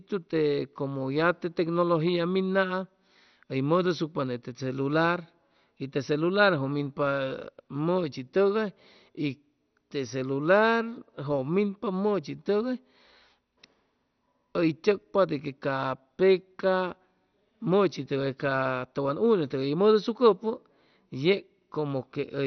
te como ya te tecnologia minaam hʉy mʉdusucpa net te celular y te celularjʉ minpa mʉchi tʉgay y te celularjʉ minpa mʉchitʉgay hʉy tzʉcpa de que ca peca mʉchi tʉgay catʉwan une tʉgay hʉy mʉdʉsuccʉpʉ yeg como